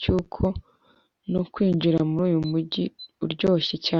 no kwinjira muri uyu mujyi uryoshye.cyane